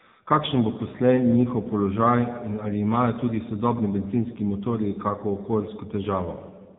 Kakšen bo poslej njihov položaj in ali imajo tudi sodobni bencinski motorji kako okoljsko težavo?